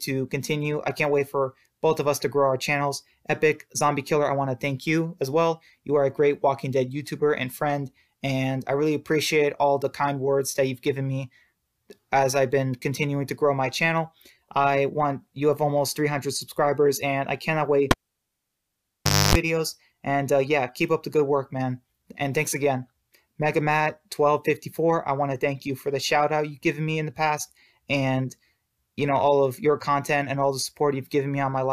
to continue. I can't wait for both of us to grow our channels. Epic Zombie Killer, I want to thank you as well. You are a great Walking Dead YouTuber and friend, and I really appreciate all the kind words that you've given me as I've been continuing to grow my channel. I want you have almost 300 subscribers, and I cannot wait videos. And uh, yeah, keep up the good work, man. And thanks again, MeGAmaTT1254. I want to thank you for the shout out you've given me in the past, and you know all of your content and all the support you've given me on my live